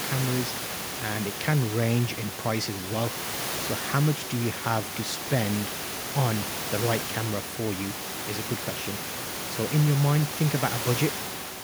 cameras, and it can range in prices as well. So, how much do you have to spend on the right camera for you? Is a good question. So, in your mind, think about a budget.